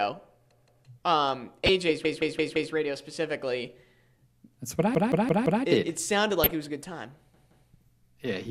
um, AJ's radio specifically. That's what I did. It, it sounded like it was a good time yeah, he